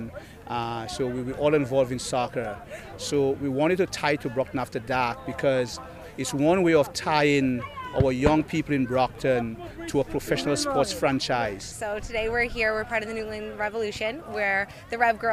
uh, so we were all involved in soccer. So we wanted to tie to Brockton After Dark because it's one way of tying our young people in Brockton to a professional sports franchise. So today we're here, we're part of the New Revolution. We're the Rev